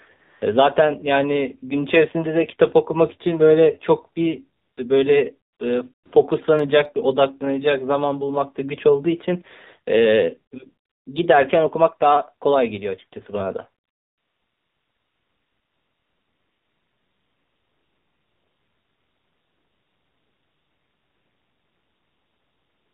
E, Zaten yani gün içerisinde de kitap okumak için böyle çok bir e, böyle e, fokuslanacak bir odaklanacak zaman bulmakta güç olduğu için e, giderken okumak daha kolay geliyor açıkçası bana da.